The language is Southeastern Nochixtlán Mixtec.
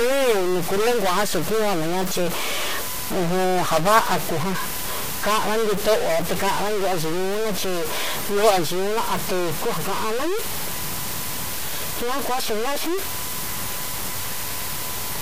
ni ku lengua jan che ti janaña xhí hu j java'a akujan, kanda ni toté kanda xhi xhiniona xhi iho nga xhinioña até kananí njia huaxhinia xhi ní